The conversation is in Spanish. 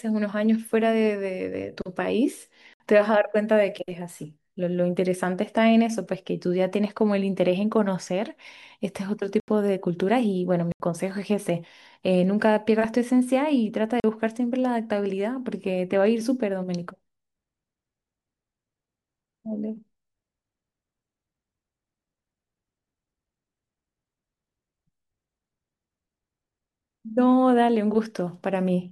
unos años fuera de, de- de tu país, te vas a dar cuenta de que es así. Lo, lo interesante está en eso, pues que tú ya tienes como el interés en conocer este es otro tipo de culturas y bueno, mi consejo es ese, eh, nunca pierdas tu esencia y trata de buscar siempre la adaptabilidad porque te va a ir súper, Domenico. Vale. No, dale, un gusto para mí.